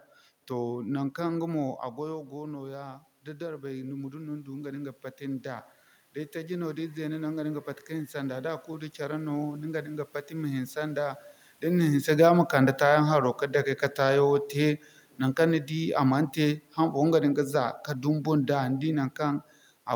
Toh naŋkaŋ ŋga mo a gwayo go nooya, da darbay mudum no ni du ŋga no ni ga pati nda da itaji no da izeno no ŋga niŋga pati ka hinse nda. Da a kuu da care no, ŋga niŋga pati ma hinsenda din na hinse ga ma kande taa yaŋ har'o ka dake ka taa yaŋo tey. Naŋkaŋ ni di a man tey hanfo iŋga niŋga za ka dumbu nda ni di naŋkaŋ a